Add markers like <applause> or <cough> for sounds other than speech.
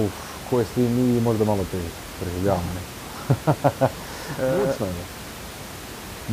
koje svi mi možda malo teže preživljavamo ne. Mučno <laughs> je